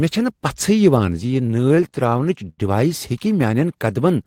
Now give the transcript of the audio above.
چھنہٕ پژھٕے یوان ز یہ نٲلۍ تراونچ ڈیوایس ہیٚکہ میانین قدمن